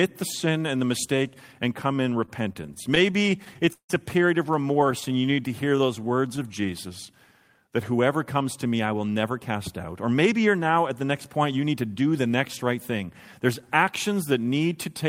the sin and the mistake and come in repentance. Maybe it's a period of remorse and you need to hear those words of Jesus that whoever comes to me I will never cast out. Or maybe you're now at the next point, you need to do the next right thing. There's actions that need to take